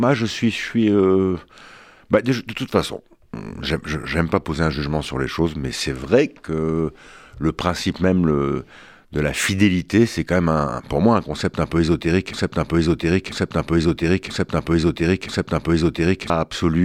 moi, je suis. Je suis bah, de, toute façon, j'aime pas poser un jugement sur les choses, mais c'est vrai que le principe même, le de la fidélité, c'est quand même pour moi un concept un peu ésotérique, absolue